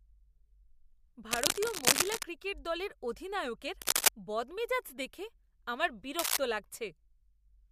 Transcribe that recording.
ভারতীয় মহিলা ক্রিকেট দলের অধিনায়কের বদমেজাজ দেখে আমার বিরক্ত লাগছে।